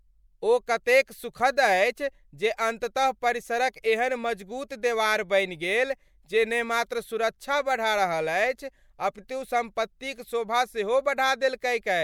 ओह कतेक सुखद अछि जे अन्ततः परिसरक एहन मजगूत देवार बनि गेल जे ने मात्र सुरक्षा बढ़ा रहल छैक अपितु सम्पत्तिक शोभा सेहो बढ़ा देलकैक